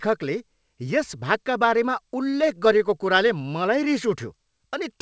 लेखकले यस भागका बारेमा उल्लेख गरेको कुराले मलाई रिस उठ्यो अनि